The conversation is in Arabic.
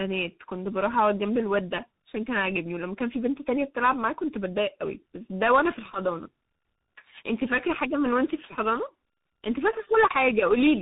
بنات كنت بروح اقعد جنب الواد ده عشان كان عاجبني ولما كان في بنت تانية بتلعب معاه كنت بتضايق قوي بس ده وانا في الحضانة انت فاكرة حاجة من وانت في الحضانة انت فاكرة كل حاجة قوليلي